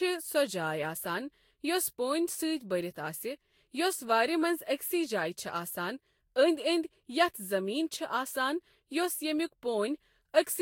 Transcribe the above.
چھَ سۄ جاے آسان یۄس پونؠ سٟتؠ بٔرِتھ آسؠ، یۄس وٲر مَنٛز ایکسی جاے چھہٕ آسان، أنٛدؠ أنٛدؠ یَتھ زَمیٖن چھہٕ آسان یۄس یؠمُک پونؠ ایکسی